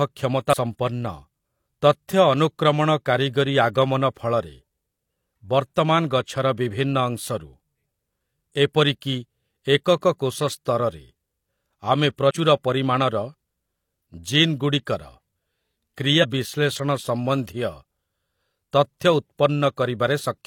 କ୍ଷମତାସମ୍ପନ୍ନ ତଥ୍ୟ ଅନୁକ୍ରମଣ କାରିଗରି ଆଗମନ ଫଳରେ, ବର୍ତ୍ତମାନ ଗଛର ବିଭିନ୍ନ ଅଂଶରୁ, ଏପରିକି ଏକକ କୋଷ ସ୍ତରରେ ଆମେ ପ୍ରଚୁର ପରିମାଣର ଜିନ୍ ଗୁଡ଼ିକର କ୍ରିୟା ବିଶ୍ଳେଷଣ ସମ୍ବନ୍ଧୀୟ ତଥ୍ୟ ଉତ୍ପନ୍ନ କରିବାରେ ସକ୍ଷମ